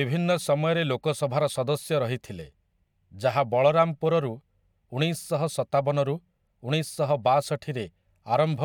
ବିଭିନ୍ନ ସମୟରେ ଲୋକସଭାର ସଦସ୍ୟ ରହିଥିଲେ, ଯାହା ବଳରାମପୁରରୁ ଉଣେଇଶଶହ ସତାବନରୁ ଉଣେଇଶଶହ ବାଷଠିରେ ଆରମ୍ଭ